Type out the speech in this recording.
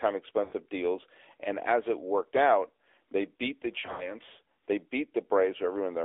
time expensive deals, and as it worked out, they beat the Giants. They beat the Braves. Everyone, their